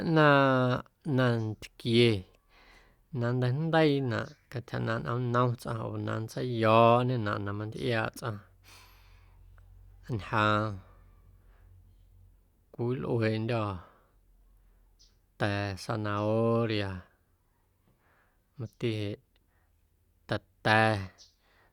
ꞌnaaⁿꞌ nantquie na nnteijndeiinaꞌ cantyja ꞌnaaⁿꞌ nꞌomnnom tsꞌaⁿ oo na nntseiyo̱o̱ꞌñenaꞌ na mantꞌiaaꞌ tsꞌaⁿ ñjaaⁿ cowilꞌueeꞌndyô̱ ta̱ zanahoria mati jeꞌ ta̱ta̱